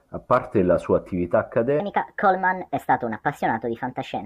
A parte la sua attività accademica, Coleman è stato un appassionato di fantascienza.